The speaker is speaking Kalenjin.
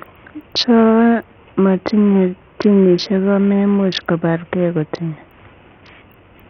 Cho motinye ginisiek komemuch kopar gei kotinye